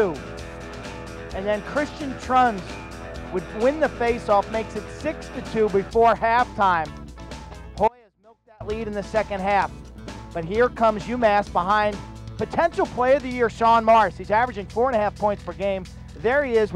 And then Christian Truns would win the faceoff, makes it six to two before halftime. Hoyas that lead in the second half. But here comes UMass behind potential play of the year, Sean Morris. He's averaging four and a half points per game. There he is